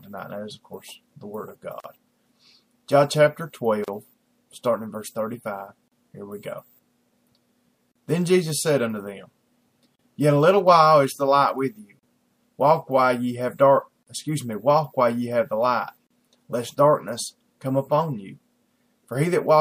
tonight, and that is, of course, the Word of God. John chapter 12, starting in verse 35. Here we go. Then Jesus said unto them, Yet a little while is the light with you. Walk while ye have dark excuse me, walk while ye have the light, lest darkness come upon you. For he that